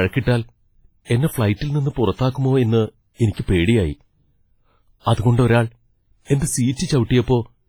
വഴക്കിട്ടാൽ എന്നെ ഫ്ളൈറ്റിൽ നിന്ന് പുറത്താക്കുമോ എന്ന് എനിക്ക് പേടിയായി , അതുകൊണ്ട് ഒരാൾ എന്റെ സീറ്റ് ചവിട്ടിയപ്പോ